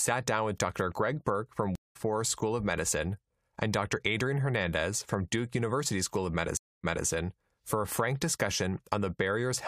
sat down with Dr. Greg Burke from Forest School of Medicine and Dr. Adrian Hernandez from Duke University School of Medicine for a frank discussion on the barriers